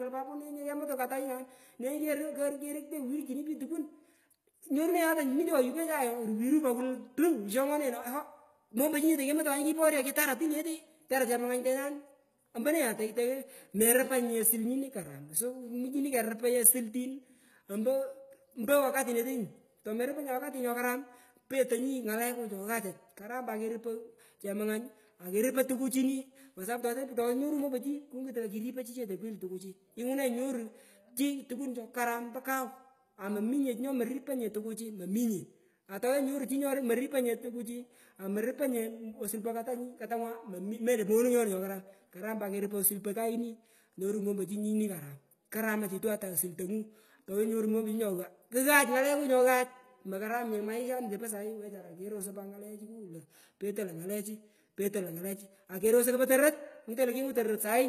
klo papo nenyi katangu nyan nenyu kero korketo nyu wrchini pich tukan nyoru nenyii atakomikwa yupe chai ooh wiru pat kle lo pya yongenenyi tona pat ooh mombochi nyete kikimutwonu kyatara tuch lenuyete tyaran chemangany tonyan ompone nya tenga merupanyinye osil nyini karam so muchini kerupoi osultinompo ompo wakati netenyi tomerupanyinye wakati nyokaram petoi nyi ngaleku nyi ngaleku changachach karam pat kerupoi chemangany akerupoi tuku chini kuosapu tonyorunyi mombochi kungut lo kweli kirupoi chichete tukuchi ingunanyi nyerru chii tukun chokaram mpo kaw amominye chii nyomoripoi nye tukuchi mominye atoiwenyi nyoru chi nyomoripoi nye tukuchi amorupoi nye asul po katanyi katangwa melo monung nyoni nyokaram karam pat kerupoi osul kayini nyorunyi mombochi nyinikaram karama chitu oto osul tongu towenyi nyoru mombochi nyonga kughach ngaleku nyoghach makaramnye maishamu po sahi wechara kerosoi pat ngalechu ooi petoi lo ngalechi petoi lo ngalechi akerosoi kopo torot nyatenyi lo kingut torot